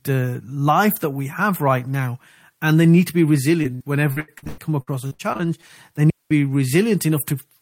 uh, life that we have right now. And they need to be resilient whenever it, they come across a challenge. They need be resilient enough to